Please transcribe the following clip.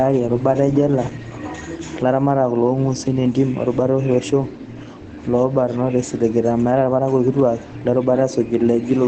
arii, erubata ejela, laramatak loonguasi entim, erubata olosho ool barnot kesiligitay metaa ilparakuo kituak le rubata esuju iljeshi